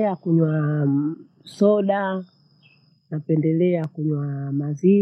kunywa soda, napendela kunywa maziwa